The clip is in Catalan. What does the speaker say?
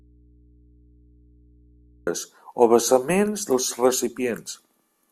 retenció fugues o vessaments dels recipients.